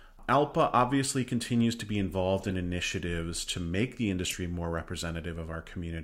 ALPA obviously continues to be involved in initiatives to make the industry more representative of our communities